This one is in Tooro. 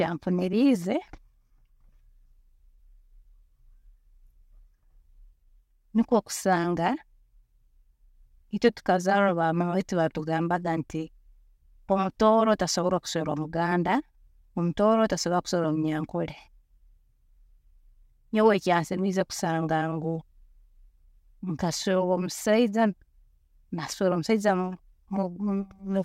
ekyampuniriize, nikwe kusanga itwe tukazarwa ba maama baitu batugambaga nti omutooro tasobola kuswerwa muganda, omutooro tasobola kuswerwa omunyankore, nyowe ekyanseemiize kusanga ngu nkaswerwa omusaija naswerwa omusaija mu-